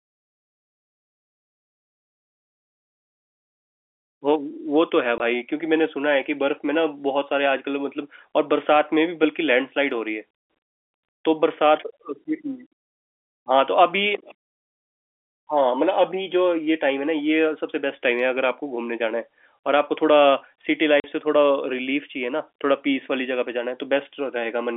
वो वो तो है भाई क्योंकि मैंने सुना है कि बर्फ़ में ना बहुत सारे आजकल मतलब और बरसात में भी बल्कि लैंडस्लाइड हो रही है तो बरसात हाँ तो अभी हाँ मतलब अभी जो ये टाइम है ना ये सबसे बेस्ट टाइम है अगर आपको घूमने जाना है और आपको थोड़ा सिटी लाइफ से थोड़ा रिलीफ चाहिए ना थोड़ा पीस वाली जगह पे जाना है तो बेस्ट रहेगा मनी